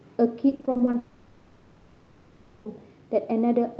a kid from one that another